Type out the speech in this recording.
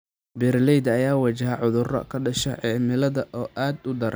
Beeralayda ayaa wajahaya cudurro ka dhasha cimilada oo aad u daran.